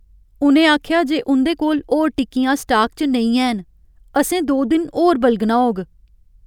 उ'नें आखेआ जे उं'दे कोल होर टिक्कियां स्टाक च नेईं हैन। असें दो दिन होर बलगना होग।